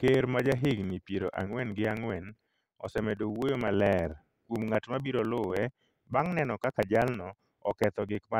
ker majahigni piero ang'wen gi ang'wen osemedo wuoyo maler kuom ng’at ma biro luwe bang’ neno kaka jalno oketho gik ma